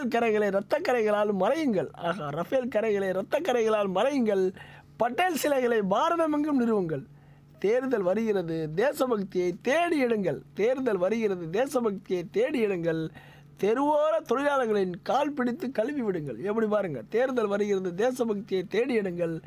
கரைகளை இரத்த கரைகளால் மறையுங்கள் ஆகா ரஃபேல் கரைகளை இரத்த கரைகளால் மறையுங்கள் பட்டேல் சிலைகளை பாரதமெங்கும் நிறுவுங்கள் தேர்தல் வருகிறது தேசபக்தியை தேடியிடுங்கள் தேர்தல் வருகிறது தேசபக்தியை தேடியிடுங்கள் தெருவோர தொழிலாளர்களின் கால் பிடித்து கழுவி விடுங்கள் எப்படி பாருங்கள் தேர்தல் வருகிறது தேசபக்தியை தேடியிடுங்கள்